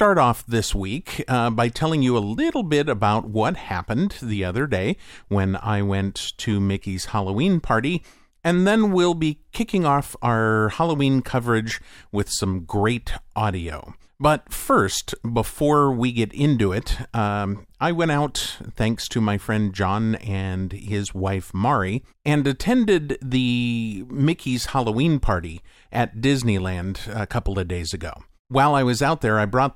start off this week uh, by telling you a little bit about what happened the other day when I went to Mickey's Halloween party, and then we'll be kicking off our Halloween coverage with some great audio. But first, before we get into it, um, I went out, thanks to my friend John and his wife Mari, and attended the Mickey's Halloween party at Disneyland a couple of days ago. While I was out there, I brought